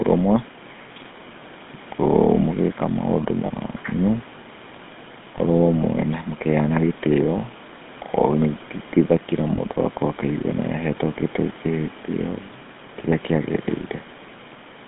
ũrũmwe, mũgĩka maũndũ manyu , gũkorwo mũkĩheana gĩtĩo nĩgetha kila mũndũ agakorwo akĩigua nĩahetwo gĩtĩo kĩrĩa kĩagĩrĩire.